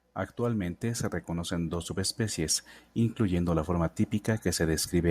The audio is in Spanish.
Actualmente, se reconocen dos subespecies, incluyendo la forma típica que se describe